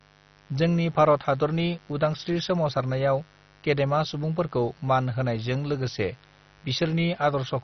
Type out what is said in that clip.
जोंनि भारत हादरनि उदांस् त्रि सोमावसारनायाव गेदेमा सुबुंफोरखौ मान होनायजों लोगोसे बिसोरनि आदर्शखौ